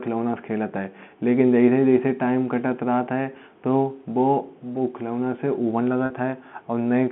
खुश होते हैं। लेकिन जैसे जैसे समय बीतता है उन्हें उस खिलौने से उबान होने लगती है। और वो नए